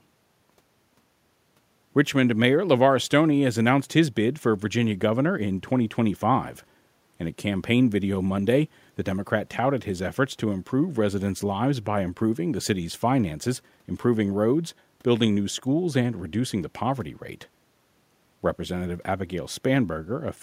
Richmond Mayor LeVar Stoney has announced his bid for Virginia governor in 2025. In a campaign video Monday, the Democrat touted his efforts to improve residents' lives by improving the city's finances, improving roads, building new schools, and reducing the poverty rate. Representative Abigail Spanberger, a